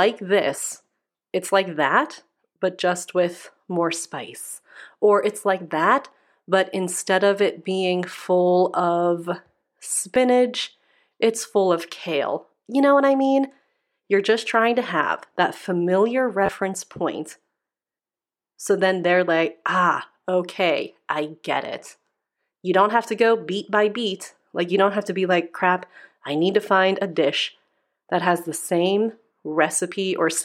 like this, it's like that, but just with more spice. Or it's like that, but instead of it being full of spinach, it's full of kale. You know what I mean? You're just trying to have that familiar reference point. So then they're like, ah, okay, I get it. You don't have to go beat by beat. Like, you don't have to be like, crap, I need to find a dish that has the same recipe or